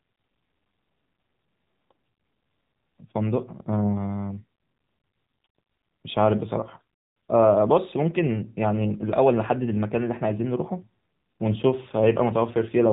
الفندق آه مش عارف بصراحة آه بص ممكن يعني الأول نحدد المكان اللي احنا عايزين نروحه ونشوف هيبقى متوفر فيه لو